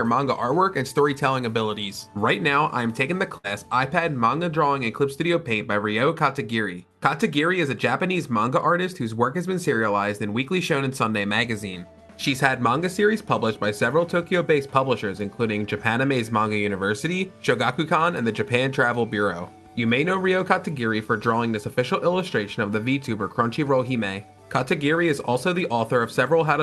your manga artwork and storytelling abilities. Right now, I am taking the class iPad Manga Drawing and Clip Studio Paint by Ryo Katagiri. Katagiri is a Japanese manga artist whose work has been serialized in Weekly Shonen Sunday magazine. She's had manga series published by several Tokyo-based publishers including Japan Amaze Manga University, Shogakukan, and the Japan Travel Bureau. You may know Ryo Katagiri for drawing this official illustration of the VTuber Crunchyroll Hime. Katagiri is also the author of several how to